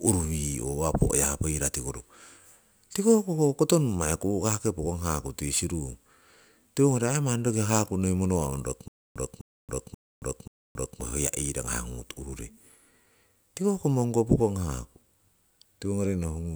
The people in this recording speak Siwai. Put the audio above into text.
uwa uruwii yii oo po'yapo yii ratikoroku, tiko hoko koto nommaiki kukahki ho pokong haku tii sirung. Tiwongori aii haku noi monowamoh hiya irangah ngung urure. Tiko hoko mongko pokong haku, tiwogori nohungung